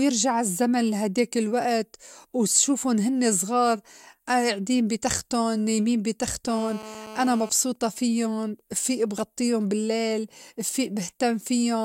يرجع الزّمن لهديك الوئت وشوفن هنّي زغار آعدين بي تختُن نايمين بي تختُن أنا مبسوطة فيُّن فا بغطّيُن باللّيل بفيئ بهتم فيّن